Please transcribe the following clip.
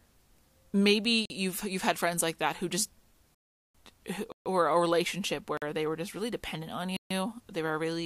maybe you've you've had friends like that who just or a relationship where they were just really dependent on you. They were really